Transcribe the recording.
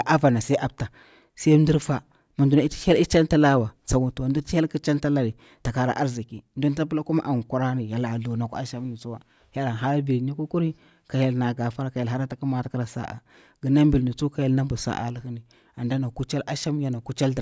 avana sai apta, sai imdir fala, mi mdina ti hyel aɗi centa cawa tsa wutu wa, mi ndi nati hyel ki chantakri tak hara arziki, mdi nati hyel pila on kura ni tsuwa, virini ki kuri mwa a ta kira sa'a, mburma na bila tsawa ka hyel nala bur sa'a mwara wuti nɗa. Ana yana kuchelir asham yana kuchelir